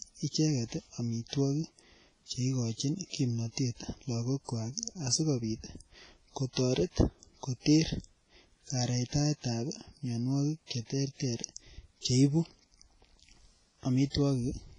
icheket ii amitwogik che ikochin kimnotet lagokwak asikobit kotoret koter kareitaetab mionwogik che terter che ibu amitwogik ii